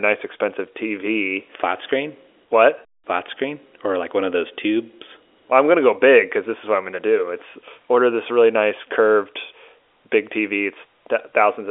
nice expensive TV. Flat screen. What? Flat screen or like one of those tubes. Well, I'm going to go big because this is what I'm going to do. It's order this really nice curved big TV. It's th- thousands